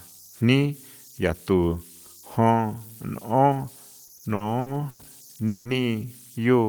jni, yatu, jon, n'on, nu, ni, yu,